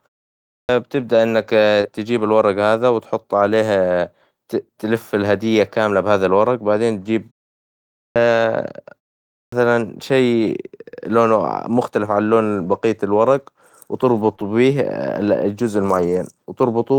بتبدأ إنك تجيب الورق هذا وتحطه عليها ،تلف الهدية كاملة بهذدا الورق وبعدين تجيب ، مثلا شى لونه مختلف عن لون بقية الورق ، وتربط بيه الجزء المعين ، وتربطه